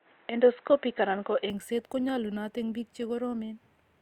Endoscopic anan ko eng'set konyalunat en bik che koromen